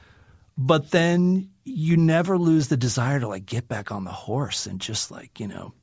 but then you never lose the desire to like get back on the horse and just like, you know,